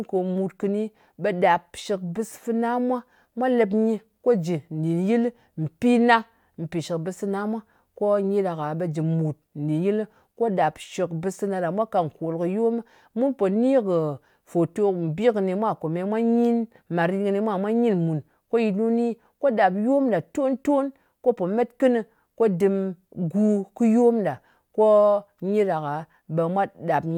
ko mut kɨni, ɓe ɗap shɨkbɨs fana mwa. Mwa lep nyɨ, ko jɨ nɗin yɨlɨ mpì na. Mpì shɨkbɨs fana mwa, ko nyi ɗak-a ɓe jɨ mùt nɗin yɨlɨ ko ɗàp shɨkbɨs fana ɗa ka kòl kɨ yomɨ. Mu po ni kɨ fòtò kɨ bi kɨni mwa, kome mwa nyin. Marin kɨni mwa mwa nyin mùn ko yɨt nu ni. Ko ɗàp yom ɗa ton-ton, ko pò met kɨni ko dɨm gu kɨ yom ɗa, ko nyi ɗak-a ɓe mwa ɗap nyɨ,